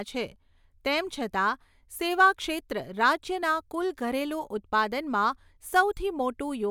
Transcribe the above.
છે, તેમ છતાં સેવા ક્ષેત્ર રાજ્યના કુલ ઘરેલું ઉત્પાદનમાં સૌથી મોટું